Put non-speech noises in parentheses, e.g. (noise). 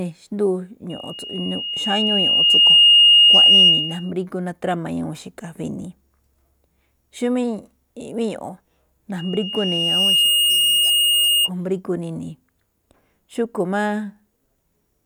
xndúu ño̱ꞌo̱n (hesitation) xáñúu ño̱ꞌo̱n tsúꞌkhue̱n, xkuaꞌnii ini̱i̱ najmbrígú ná tráma ñawúun ixe̱ kafée ini̱i̱. Xómáꞌ iꞌwíin ño̱ꞌo̱n najmbrígú ne̱ ñawúun ixe̱ tsída̱ꞌ a̱ꞌkhue̱n jmbrígú ne̱ ini̱i̱. Xúꞌkhue̱n máꞌ